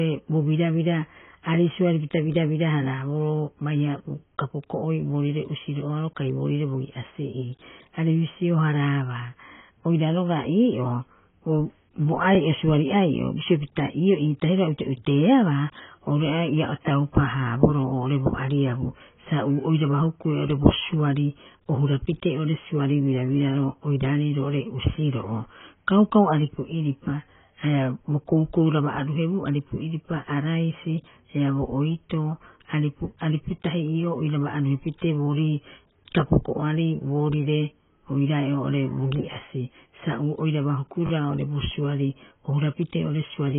oo'ore bo birabira aarei suaripita birabira- haraaboroo baiha kapuko'oi boorire usiro'oaro kai boorire bogi'asi'ii. Are bisio- haraabaa oira roga'a ii'oo, o bo ai'o suari ai'o bisio pita ii'oo ii tahiroo a ute'uteeabaa oru oira ia otaupa- haaboroo oo'ore bo ariabuu, sa oiraba hukue oo'ore bo suari o hurapitee oo'ore suari birabiraro oiraarei roo'ore usiro'o. Kaukau aripu'iripa haia bo koukouraba aruhebuu aripu'iripa. araisi haia bo oitoo, ariputahi ii'oo oiraba aruhepitee boorii kapuko'oarei boorire oiraae oo'ore bogi'asi. Sa oiraba hukuraa oo'ore bo suari o hurapitee suari